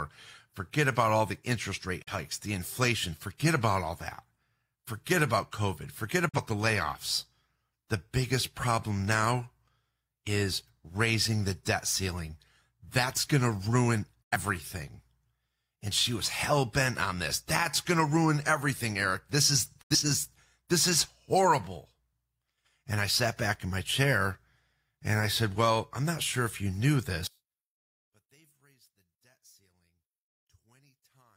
Forget about all the interest rate hikes, the inflation. Forget about all that. Forget about COVID. Forget about the layoffs. The biggest problem now is raising the debt ceiling. That's going to ruin everything and she was hell bent on this. That's gonna ruin everything, Eric. This is this is this is horrible. And I sat back in my chair and I said, Well, I'm not sure if you knew this, but they've raised the debt ceiling 20